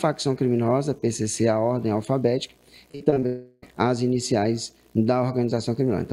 facção criminosa, PCC, a ordem alfabética, e também as iniciais da organização criminosa. Então